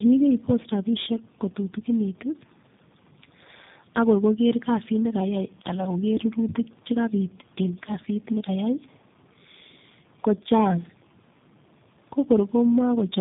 nekebos rapishek kotutinekitu, akor kkger kasit nekayai anan koker rurutik chekanyir en kasit nekayai kichang.ko kor komakomachei